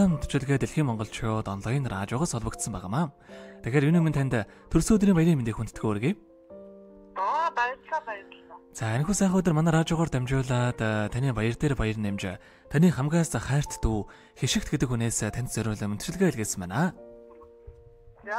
төчөлгөө дэлхийн монголчууд онлайн радиогоос холбогдсон байна маа. Тэгэхээр энэ өмнө танд төрсөн өдрийн баярын мэндийг хүндэтгэн өргөе. Аа баярлалаа баярлалаа. За энэ хүү сайхан өдөр манай радиогоор дамжуулаад э, таны баяр дээр баяр нэмж таны хамгаас хайрт дүү хишигт гэдэг хүнээс танд зориулсан мэдчилгээ илгээсэн байна.